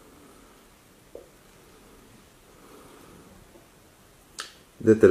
the